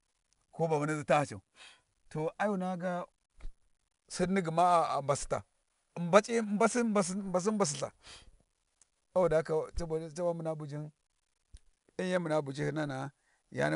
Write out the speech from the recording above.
ko babunaʒi ta hacau to ai wuna ga sinni gma ga a mbasita haka caba muna bujihyun, ɗin yan muna buji hyinana'a yani